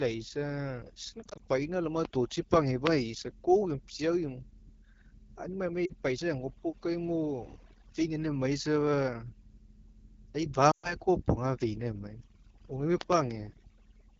laisa aga ina kapaina laona totsi epagefa aga eisa aga kou eoma piau eonia auninai anuai paisa ago paukaimo fei gaina emai safa lai fanaae kopoga feina emia rogeu